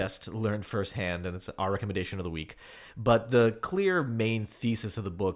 best learned firsthand, and it's our recommendation of the week. But the clear main thesis of the book